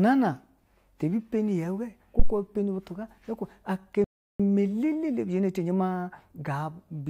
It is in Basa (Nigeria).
nana ɛ peni yeu kwo ku waa peni butu ga, aka mee lɛlɛ buzhi ni na teje ma g